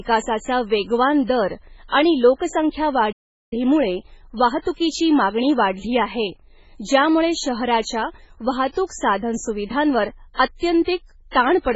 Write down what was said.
विकासाचा वेगवान दर आणि लोकसंख्यावाढीमुळे वाहतुकीची मागणी वाढली आहे, ज्यामुळे शहराच्या वाहतूक साधनसुविधांवर आत्यंतिक ताण